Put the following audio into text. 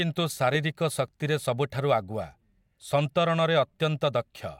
କିନ୍ତୁ ଶାରୀରିକ ଶକ୍ତିରେ ସବୁଠାରୁ ଆଗୁଆ, ସନ୍ତରଣରେ ଅତ୍ୟନ୍ତ ଦକ୍ଷ ।